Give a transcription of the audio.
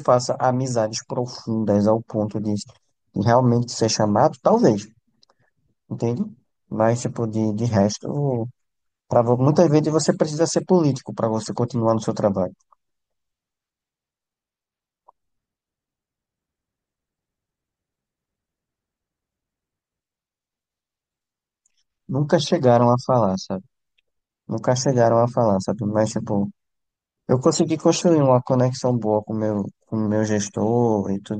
faça amizades profundas ao ponto de, de realmente ser chamado, talvez, entende? Mas, tipo, de, de resto. Pra, vo- muitas vezes você precisa ser político para você continuar no seu trabalho. Nunca chegaram a falar, sabe? Nunca chegaram a falar, sabe? Mas, tipo, eu consegui construir uma conexão boa com meu, com meu gestor e tudo